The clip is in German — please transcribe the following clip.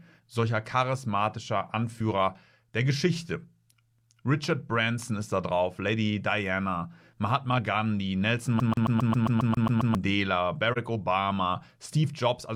solcher charismatischer Anführer der Geschichte. Richard Branson ist da drauf, Lady Diana, Mahatma Gandhi, Nelson Mandela, Barack Obama, Steve Jobs,